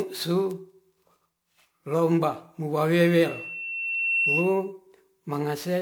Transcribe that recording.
su' lomba muwawewel wu mangase